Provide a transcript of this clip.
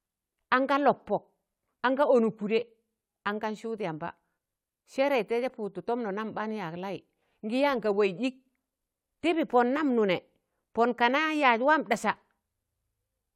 anga lọp pọk, angan ọnụk kụdẹ an gan sụụd yamba, sẹẹrẹị taịzẹ pụụd tụ tọmnọ nam ɓaan yag laị ngị yaan ga waịz ịk tịbị pọn nam nụnẹ, pọnka na yaz wam ɗ̣asa,